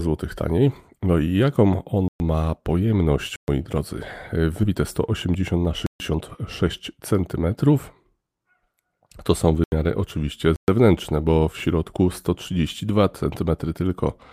zł taniej. No i jaką ono ma pojemność, moi drodzy? E, wymiary całkowite 180 na 66 cm. To są wymiary oczywiście zewnętrzne, bo w środku 132 cm tylko